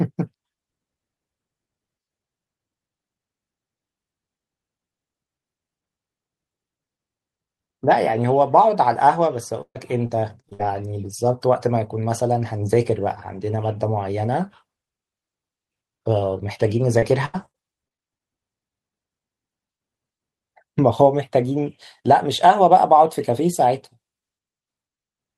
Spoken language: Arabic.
لا يعني هو بقعد على القهوة بس أقول لك إمتى يعني بالظبط وقت ما يكون مثلا هنذاكر بقى عندنا مادة معينة آه، محتاجين نذاكرها ما هو محتاجين لا مش قهوة بقى بقعد في كافيه ساعتها